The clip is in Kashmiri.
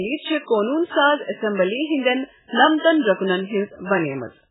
چھےٚ قونوٗن ساز اسمبلی ہِنٛدٮ۪ن نمتَن رُکنن ہِنٛز بَنیمٕژ۔